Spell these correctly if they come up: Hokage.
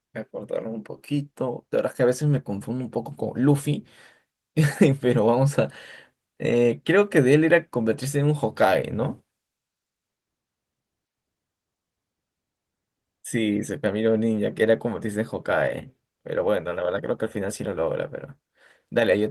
acordarme un poquito. La verdad es que a veces me confundo un poco con Luffy, pero vamos a. eh, creo que de él era convertirse en un Hokage, ¿no? Sí, se Camilo Ninja, que era como te dicen Hokage. Pero bueno, la verdad creo que al final sí lo logra, pero. Dale, yo